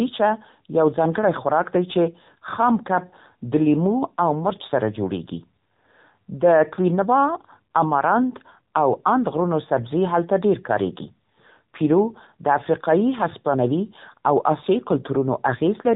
«سیویچه» یو ځانګړی خوراک دی چې خام کب د لیمو او مرچ سره جوړېږي. د کوینوا، امارانت او آند غرونو سبزي هلته ډېر کارېږي. پیرو د افریقایي، هسپانوي او آسیایي کلتورونو اغېز